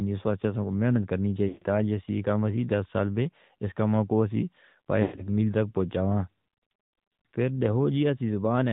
ہے۔ اِس واسطے اساں کو محنت کرنی چاہی تاں جیسے یہ کم اسی دس سال میں اِس کاموں کو اسی پائے تکمیل تک پہنچاواں۔ پھر دہو جی ہے، تھی زبان ہے،